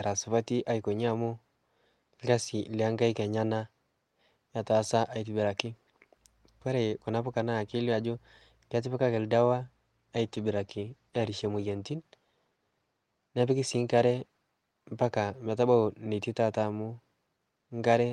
era supati akojin amuu karsi lonkaik enyena etasa aitibiraki. Kore kuna puka naa kelio ajo ketipake ake oldawa aitibiraki airshie moyiaritin. Nepiki sii nkare mpaka metabau natii tenakata amuu nkate